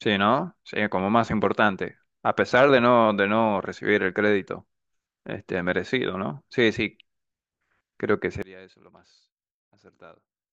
Sí, ¿no? Sí, como más importante. A pesar de no, de no recibir el crédito, este, merecido, ¿no? Sí, sí, creo que sería eso lo más acertado.